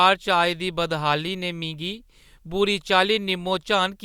च आई दी बदहाली ने मिगी बुरी चाल्ली निम्मो-झान